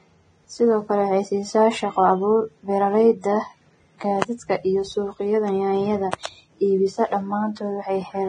sithokale waxee sisa shaqo abur beera leyda aya dadka iyo suqyaada ibisa damantodha waxee